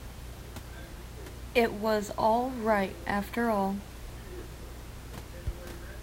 It was all right, after all.